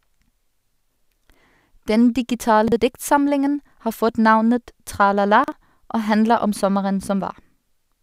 Den digitale diktsamlingen har fått navnet "Tralala" og handler om sommeren som var.